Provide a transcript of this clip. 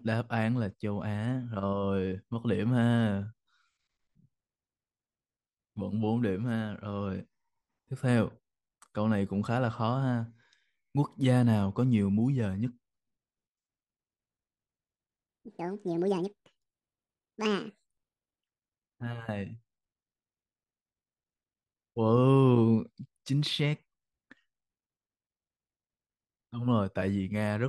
đáp án là châu Á rồi mất điểm ha vẫn bốn điểm ha rồi tiếp theo Câu này cũng khá là khó ha. Quốc gia nào có nhiều múi giờ nhất? Đúng, nhiều múi giờ nhất. Ba, hai. Wow, chính xác. Đúng rồi, tại vì Nga rất